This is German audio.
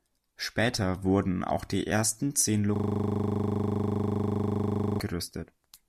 Später wurden auch die ersten zehn nachgerüstet.